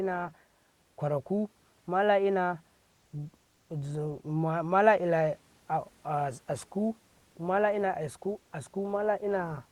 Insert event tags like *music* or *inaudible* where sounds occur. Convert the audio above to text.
ina ƙarakum mala ina *hesitation* mala ina askum mala ina askum ina